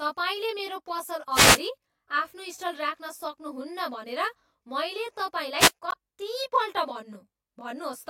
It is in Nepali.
तपाईँले मेरो पसल अगाडि आफ्नो स्टल राख्न सक्नुहुन्न भनेर मैले तपाईँलाई कतिपल्ट भन्नु? भन्नुहोस्